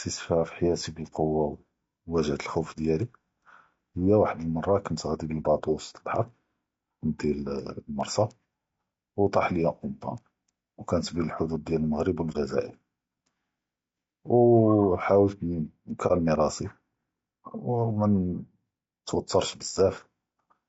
חסית פיהא פ חיאתי בלכוואה ו ופ’אג’ח’ת אלח’וף דיאלי, היא ואחד אלמרא כנת ג’אדי ב אלבאטו ווסט אלבהר, נדי ללמרסא ו טאח ליא אומבאן, ו כנת בין אלח’ודוד דיאל אלמגרב ו אלג’זאיר, ו ח’אולת נקלמי ראסי ו מא נתווטרש בזאף, ו